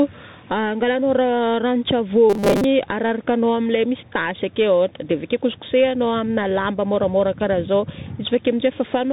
Angalagnao ranon-tsavono igny, ararakanao amin'ilay misy tasy akeo. Dia avakeo kosikosehagnao amina lamba moramora karaha zao. Izy vake aminjay fafagnao